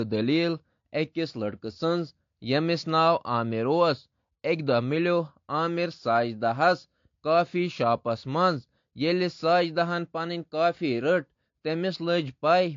أکِس بٲژن مُتعلِق اکھ دٔلیٖل یِم أکِس کافی شاپس پٮ۪ٹھ مِلان چھِ۔ عامر تہٕ ساجدہ سمکھییہِ أکِس کافی شاپس منٛز، ییٚلہِ ساجداہن کافی تُل، تٔمۍ کوٚر